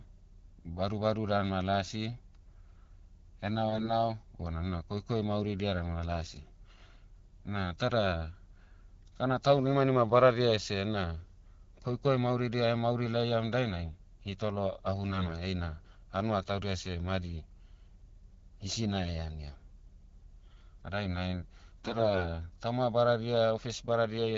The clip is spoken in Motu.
badubadu dan ma lasi, henao enao, bona no koikoi mauridia dan ma lasi. Na tada, tana taunimanima badadia ese ena, koikoi mauridia emauri laiam dainai, hitolo ahuna na heina, hanua taudia seh madi, hisina eaniam. Na dainai, tada, tauma badadia ofes badadiai